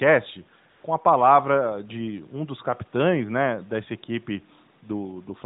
podcast com a palavra de um dos capitães né, dessa equipe do, do